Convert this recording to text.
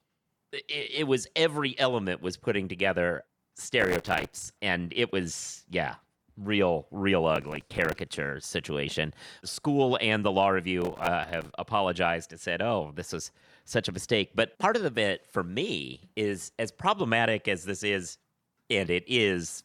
it, it, was every element was putting together stereotypes, and it was, yeah, real, real ugly caricature situation. School and the Law Review uh, have apologized and said, oh, this was such a mistake. But part of the bit for me is as problematic as this is, and it is